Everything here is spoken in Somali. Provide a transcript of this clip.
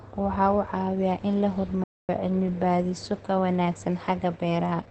waxa uu caawiyaa in la horumariyo cilmi-baadhisyo ka wanaagsan xagga beeraha.